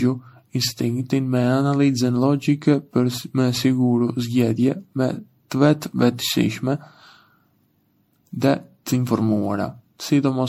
instinktin me analizën logjike për me siguru zgjedhje më të vetëdijshme dhe të informuara, sidomos